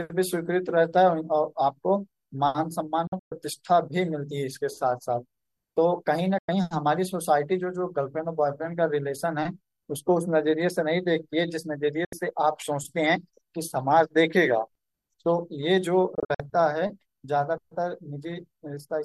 भी स्वीकृत रहता है और आपको मान सम्मान और प्रतिष्ठा भी मिलती है इसके साथ साथ तो कहीं ना कहीं हमारी सोसाइटी जो जो गर्लफ्रेंड और बॉयफ्रेंड का रिलेशन है उसको उस नजरिए से नहीं देखती है जिस नजरिए से आप सोचते हैं कि समाज देखेगा तो ये जो रहता है ज्यादातर निजी रिश्ता